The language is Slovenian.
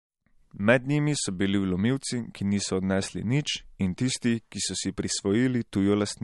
Med njimi so bili vlomilci, ki niso odnesli nič, in tisti, ki so si prisvojili tujo